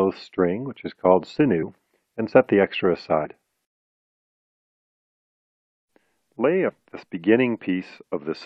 string, which is called sinew, and set the extra aside lay a, this beginning piece of the